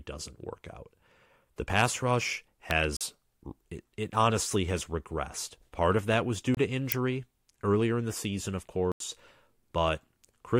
doesn't work out. The pass rush has it, it honestly has regressed. Part of that was due to injury earlier in the season, of course, but Khris